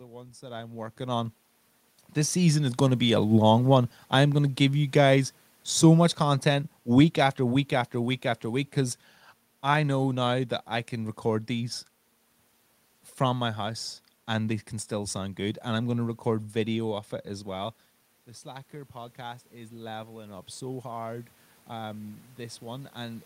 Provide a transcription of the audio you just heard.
ones that I'm working on. This season is going to be a long one. I'm going to give you guys so much content week after week after week after week because I know now that I can record these from my house and they can still sound good. And I'm going to record video of it as well. The Slacker podcast is leveling up so hard um, this one, and it